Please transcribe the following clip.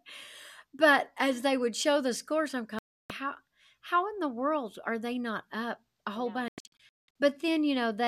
but as they would show the scores, I'm kind how how in the world are they not up a whole bunch? But then you know